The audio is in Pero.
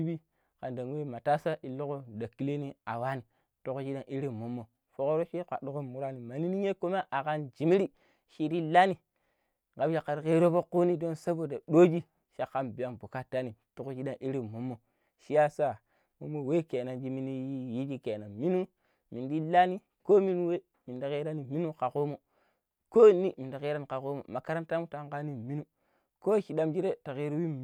jiɓi andagwen matassa inluku gwe kilini awain tokojugon irinmu mommoi kokuweshi ƙoɗigo ƙan wullanim minji kuma akan jirim shi shidan layuiani kabar ka juro kobi ni don saboda ɗuoji caƙƙam biyan bukatanni tukoshiɗa irinmu shiyasa iwume kenan kaminjamini wiji kenan munnun minda luani koni juɓe ndagaraini mukakomu koiini inda kairo kakomu makaranta tankaini minu ko shiɗam jure tarikain